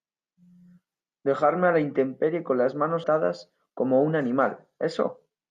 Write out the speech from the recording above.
¿ dejarme a la intemperie con las manos atadas como un animal, eso?